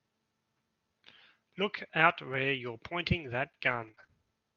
Look out where you're pointing that gun!